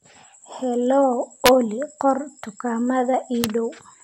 hello olly qor dukaamada ii dhow